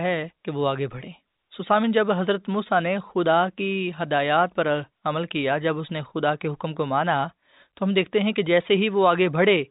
کہ وہ آگے سسامن جب حضرت موسا نے خدا کی ہدایات پر عمل کیا جب اس نے خدا کے حکم کو مانا تو ہم دیکھتے ہیں کہ جیسے ہی وہ آگے بڑھے